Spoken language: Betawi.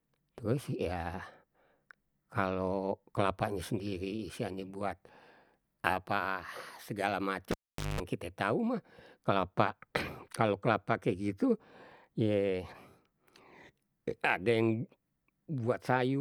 terus ya, kalau kelapanye sendiri istilahnye buat apa ah segala macem kita tahu mah, kelapa kalau kelapa kayak gitu ye, ade yang buat sayur,